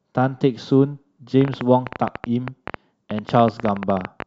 Tan Teck Soon James Wong Tuck Yim and Charles Gamba